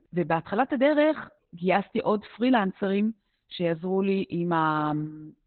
ובהתחלת הדרך גייסתי עוד פרילנסרים שיעזרו לי עם, ה...